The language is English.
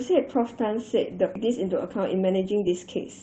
Assoc Prof Tan said the this into account in managing this case